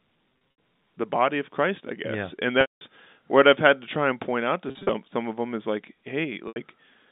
the body of Christ, I guess. Yeah. And that's what I've had to try and point out to some some of them is like, hey, like